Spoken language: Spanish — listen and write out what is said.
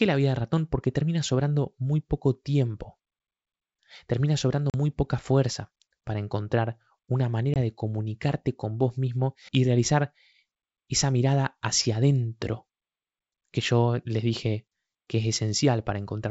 qué la vida de ratón? Porque termina sobrando muy poco tiempo. Termina sobrando muy poca fuerza para encontrar una manera de comunicarte con vos mismo y realizar esa mirada hacia adentro que yo les dije que es esencial para encontrar